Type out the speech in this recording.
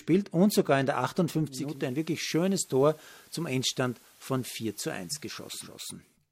gespielt und sogar in der 58. Minute ein wirklich schönes Tor zum Endstand von 4 zu 1 geschossen.